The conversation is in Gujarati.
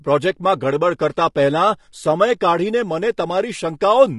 પ્રોજેક્ટમાં ગડબડ કરતા પહેલાં સમય કાઢીને મને તમારી શંકાઓ ન